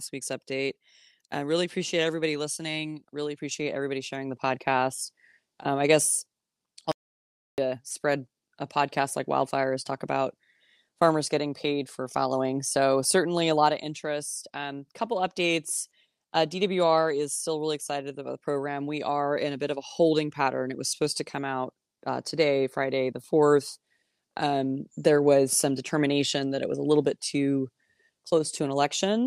week's update. I really appreciate everybody listening. Really appreciate everybody sharing the podcast. Um, I guess all to spread a podcast like wildfire is talk about farmers getting paid for fallowing. So certainly a lot of interest. Um, couple updates. Uh, DWR is still really excited about the program. We are in a bit of a holding pattern. It was supposed to come out uh, today, Friday the fourth. Um, there was some determination that it was a little bit too close to an election.